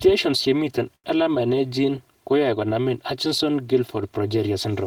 Mutations chemiten LMNA gene koyoe konamin Hutchinson Gilford progeria syndrome.